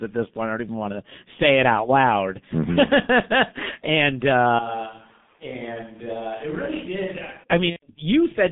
at this point. I don't even want to say it out loud. Mm-hmm. and uh, and uh, it really did. I mean, you said